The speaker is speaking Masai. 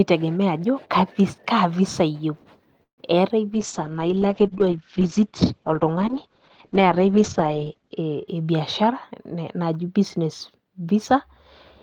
itegemea ajo kaa ivisa iyieu. eetae visa naa ilo ake duo ai visit oltungani, neetae visa ee ebiashara, naji business visa neetae